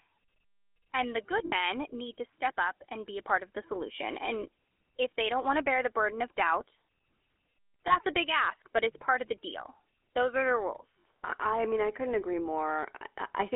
And the good men need to step up and be a part of the solution. And if they don't want to bear the burden of doubt, that's a big ask, but it's part of the deal. Those are the rules. I, I mean, I couldn't agree more. I, I